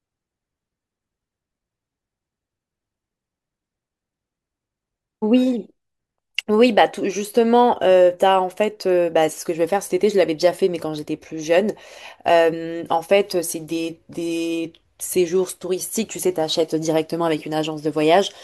oui, oui, bah tout- justement, euh, t'as en fait, euh, bah, c'est ce que je vais faire cet été, je l'avais déjà fait, mais quand j'étais plus jeune, Euh, en fait, euh, c'est des, des séjours touristiques, tu sais, t'achètes directement avec une agence de voyage,